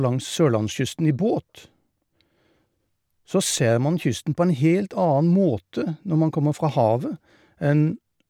langs Sørlandskysten i båt, så ser man kysten på en helt annen måte når man kommer fra havet, enn